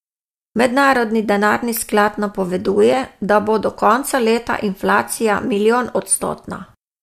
Mednarodni denarni sklad napoveduje, da bo do konca leta inflacija milijonodstotna.